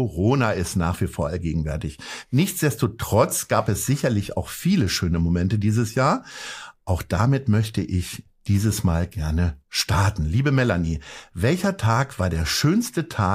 Corona ist nach wie vor allgegenwärtig. Nichtsdestotrotz gab es sicherlich auch viele schöne Momente dieses Jahr. Auch damit möchte ich dieses Mal gerne starten. Liebe Melanie, welcher Tag war der schönste Tag